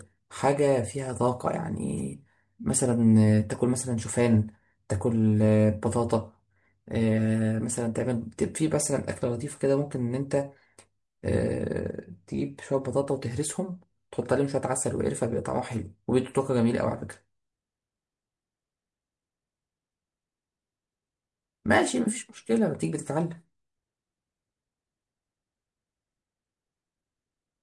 حاجه فيها طاقه يعني مثلا آه، تاكل مثلا شوفان تاكل آه، بطاطا آه مثلا تعمل ت- في مثلا اكله لطيفه كده ممكن ان انت آه تجيب شويه بطاطا وتهرسهم تحط عليهم شويه عسل وقرفه بيبقى طعمها حلو وبيدوا طاقه جميله قوي على فكره ماشي مفيش مشكله ما تيجي بتتعلم